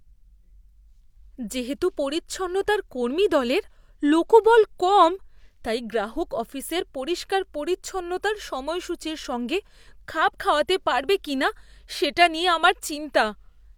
যেহেতু পরিচ্ছন্নতার কর্মীদলের লোকবল কম, তাই গ্রাহক অফিসের পরিষ্কার পরিচ্ছন্নতার সময়সূচীর সঙ্গে খাপ খাওয়াতে পারবে কিনা সেটা নিয়ে আমার চিন্তা।